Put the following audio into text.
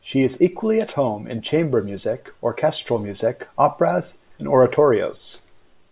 She is equally at home in chamber music, orchestral music, operas, and oratorios.